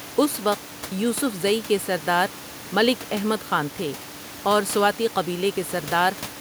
اس وقت یوسفذٸ کے سردار ملک احمد خان تھے اور سواتی قبیلے کے سردار